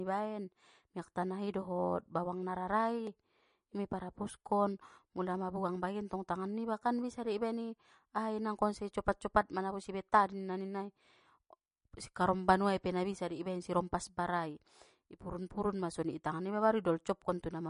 ibaen miak tanah i dohot bawang na rarai ima i parapuskon mula mabugang bagentong tangan niba kan bisa dei ibaen i ahai nangkon secopat-copat manabusi betadin na ninna i sikarombanua i pe nabisa dei i baen i sirompas parai i purun-purun ma soni itangan niba baru i dolcopkon tu na